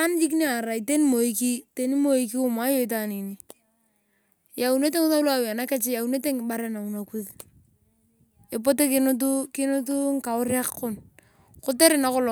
jiik niarai tani moi. Kuuma iyong itaan ngini eyaunete ngitunga lua awi anakech eyaunete ngibaren nawi nakus epote kiinut kiinut ngikaureak kon kotere nakolong